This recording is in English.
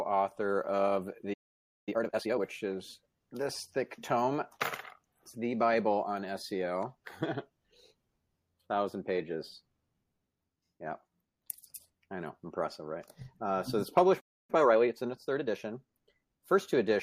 author of The Art of SEO, which is this thick tome. It's the Bible on SEO. Thousand pages. Yeah. I know. Impressive, right? Uh, so it's published by O'Reilly. It's in its third edition. First two editions,